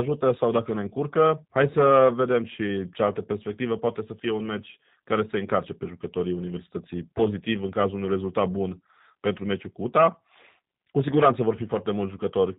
ajută sau dacă ne încurcă. Hai să vedem și cealaltă perspectivă. Poate să fie un meci care să încarce pe jucătorii Universității pozitiv în cazul unui rezultat bun pentru meciul cu UTA. Cu siguranță vor fi foarte mulți jucători